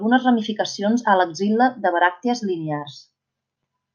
algunes ramificacions a l'axil·la de bràctees linears.